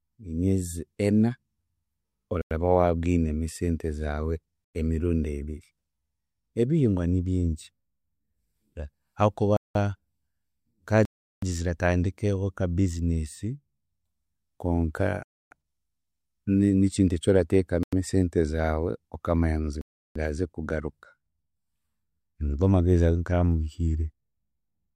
emyezi ena, oraba waabwinemu esente zaawe emirundi ebiri, ebihingwa ni bingi hakuba nkagizire atandikeho ka business konka ne- n'ekintu kyorateekamu esente zaawe okamanya ngu ziraaze kugaruka, nigo amagezi agu nkamuhiire